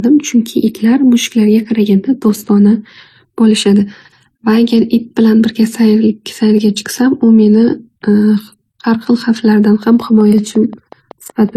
Chunki itlar mushuklarga qaraganda do'stona bo'lishadi. Va agar it bilan birga sayrga chiqsam meni har xil havflardan ham himoyachim sifatida